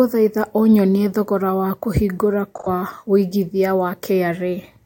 ndagũthaĩtha ũnyonîe thogora wa kũhingũra Kwa wĩigĩthĩa wa kra